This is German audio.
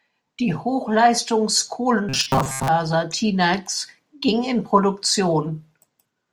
Die Hochleistungs-Kohlenstofffaser "Tenax" ging in Produktion.